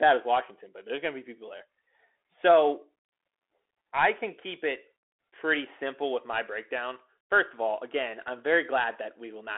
bad as Washington, but there's going to be people there. So I can keep it pretty simple with my breakdown. First of all, again, I'm very glad that we will not